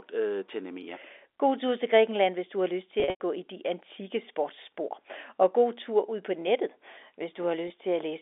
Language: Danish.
øh, til Nemea. God tur til Grækenland, hvis du har lyst til at gå i de antikke sportsspor. Og god tur ud på nettet, hvis du har lyst til at læse